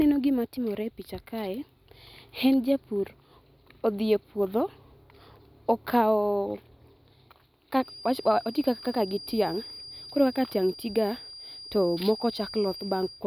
aneno gima otimore e picha kae, en japur odhi e puodho okawo oti kaka gi tiang', koro kaka tiang' tiga, to moko chakm loth